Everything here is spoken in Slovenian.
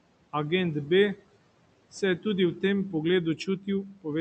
Agent B se je tudi v tem pogledu čutil